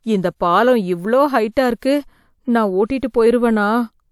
இந்த பாலம் இவ்ளோ ஹைட்டா இருக்கு, நான் ஓட்டிட்டு போயிருவனா?